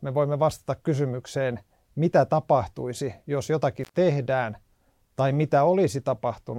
me voimme vastata kysymykseen, mitä tapahtuisi, jos jotakin tehdään, tai mitä olisi tapahtunut,